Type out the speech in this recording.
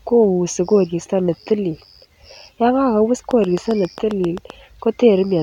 kochutyi korista netilil kotere